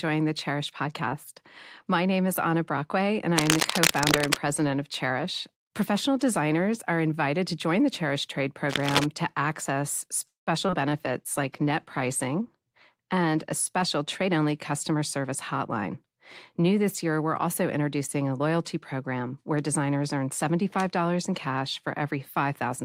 enjoying the Chairish podcast. My name is Anna Brockway, and I am the co founder and president of Chairish. Professional designers are invited to join the Chairish Trade program to access special benefits like net pricing and a special trade only customer service hotline. New this year, we're also introducing a loyalty program where designers earn $75 in cash for every $5,000